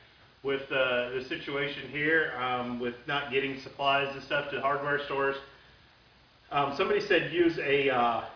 with uh, the situation here, um, with not getting supplies and stuff to hardware stores, um, somebody said use a, uh,